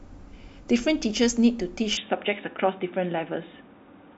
different teachers need to teach subjects across different levels